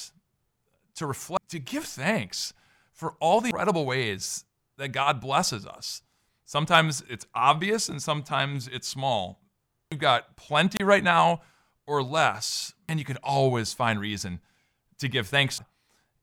to reflect, to give thanks for all the incredible ways that God blesses us. Sometimes it's obvious and sometimes it's small. you've got plenty right now or less, man, you can always find reason to give thanks